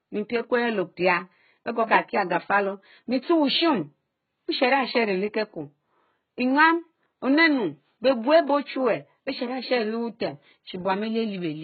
mipickuel léé Opia begarkaki agafuálo mitsuhe Wushim Wusheng-Shero leé Kekuor Enyam Onenu beburs álbeh Ochuwch lach chera shero le butama chi buan beh lielie belier